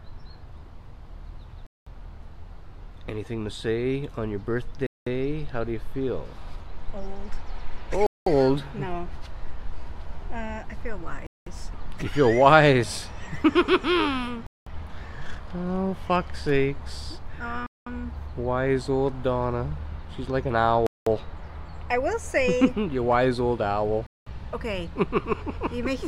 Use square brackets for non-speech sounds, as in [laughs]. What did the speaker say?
Anything to say on your birthday? How do you feel? Old. Old? [laughs] no. Uh, I feel wise. You feel wise? [laughs] oh, fuck sakes. Um. Wise old Donna. She's like an owl. I will say. [laughs] you wise old owl. Okay. you make it